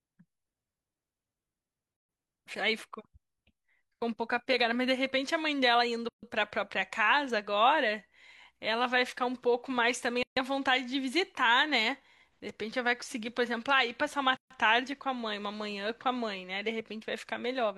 Aí ficou, ficou um pouco apegada, mas de repente a mãe dela indo pra própria casa agora, ela vai ficar um pouco mais também à vontade de visitar, né? De repente ela vai conseguir, por exemplo, ah, ir passar uma tarde com a mãe, uma manhã com a mãe, né? De repente vai ficar melhor,